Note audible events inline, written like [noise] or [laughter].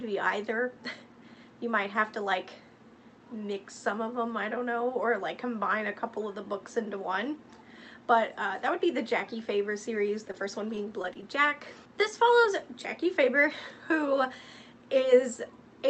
be either. [laughs] you might have to like mix some of them, I don't know, or like combine a couple of the books into one. But uh, that would be the Jacky Faber series, the first one being Bloody Jack. This follows Jacky Faber, [laughs] who is a